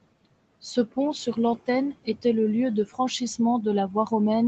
Ce pont sur l'Antenne était le lieu de franchissement de la voie romaine